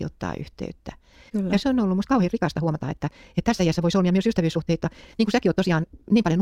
ottaa yhteyttä. Kyllä. Ja se on ollut minusta kauhean rikasta huomata, että, että tässä iässä voi solmia myös ystävyyssuhteita niin kuin säkin oot tosiaan niin paljon